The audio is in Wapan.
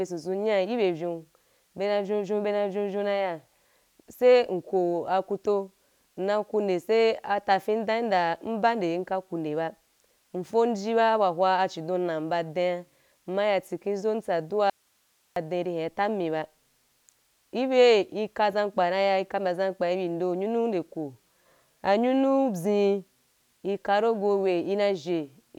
vyin zu nya ki bye anyu bye na vyou bye na vyouvyou na ya sai nko akuto nna ri ku nde sai ata fim dam yi dam in ka kunden ba in fom aji abua tsa chidon nam ba adian mma yan tsiken zom in tsa aduar adin in ya tam mi ba khi byei i kaa zankpa na ri ya i ka mbya zankpa i bi ndo anyunu nde ko anyunu byen i ka rogo hwei i na zhai